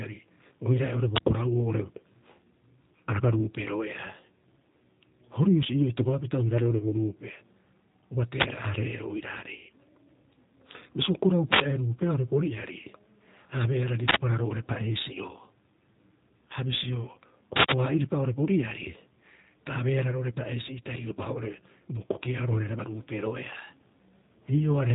riari oiraae bo korau'oo oo'ore araba ruuperoeaa. Hori husi itokopapita ii'oo oiraarei oo'ore bo ruupe, ua teera'a- hareeroo oiraarei. Bisio korau pia'ee ruupeea oo'ore bo riari, a abeehara riropara roo'ore pa'eesi'oo. Ha bisio korau- haa'iripa oo'ore bo riari ta abeehara roo'ore pa'eesi'ita riopa oo'ore bo kokia'oro araba ruuperoeaa. Ii'oo areha,